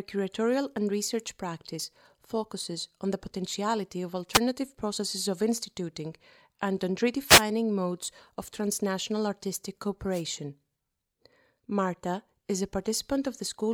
curatorial and research practice focuses on the potentiality of alternative processes of instituting and on redefining modes of transnational artistic cooperation. Marta is a participant of the School